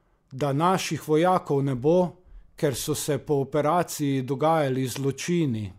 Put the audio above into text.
Da naših vojakov ne bo, ker so se po operaciji dogajali zločini?